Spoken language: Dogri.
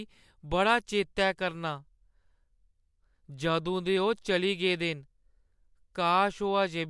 बड़ा चेतै करना आं जदूं दे ओह् चली गेदे न। काश ओह् अजें